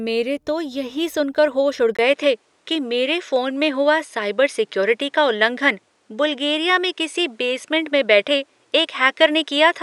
मेरे तो यही सुनकर होश उड़ गए थे कि मेरे फोन में हुआ साइबर सिक्योरिटी का उल्लंघन बुल्गेरिया में किसी बेसमेंट में बैठे एक हैकर ने किया